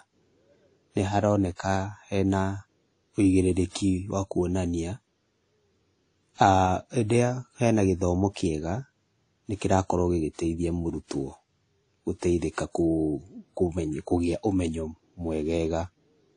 Nĩharoneka hena wĩigĩrĩrĩki wa kuonania, rĩrĩa hena gĩthomo kĩega nĩkĩrakorwo gĩgĩteithia mũrutwo gũteithĩka kũgĩa ũmenyo mwegega.